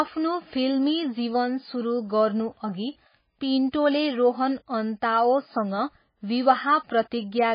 आफ्नो फिल्मी जीवन सुरु गर्नुअघि पिन्टोले रोहन अन्ताओसँग विवाह प्रतिज्ञा